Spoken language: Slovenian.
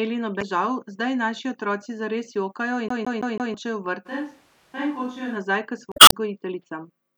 imeli nobenih težav, zdaj naši otroci zares jokajo nočejo v vrtec, saj hočejo nazaj k vzgojiteljicam.